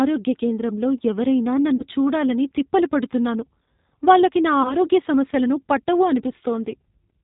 ఆరోగ్య కేంద్రంలో ఎవరయినా నన్ను చూడాలని తిప్పలు పడుతున్నాను, వాళ్ళకి నా ఆరోగ్య సమస్యలను పట్టవు అనిపిస్తోంది.